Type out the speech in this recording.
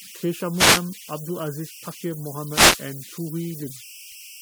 K Shanmugam Abdul Aziz Pakkeer Mohamed and Choo Hwee Lim